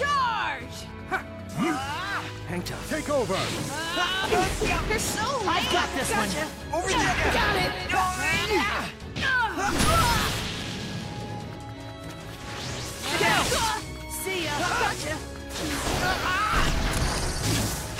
Charge! Hang tough. Take over! You're so I've got this gotcha. one! Over here. Got it! See ya! Gotcha! Ah.